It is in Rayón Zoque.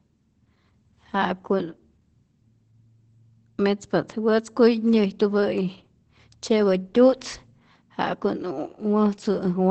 ja'ku't, mespa't wätzkuy nyä'ijtupä'i tzye'pä tu'tz ja'ku't wäjtzu äj